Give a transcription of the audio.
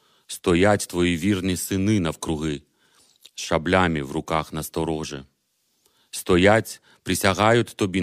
стоять твої вірні сини навкруги, з шаблями в руках настороже. Стоять, присягають тобі